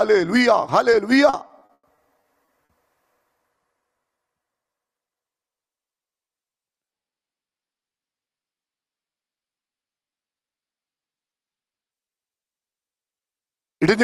ഹാലേ ലുയ്യ ഹാലേ ലുയ്യ ഇടിഞ്ഞു